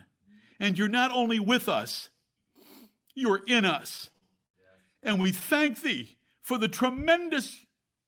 And you're not only with us, you're in us. And we thank thee for the tremendous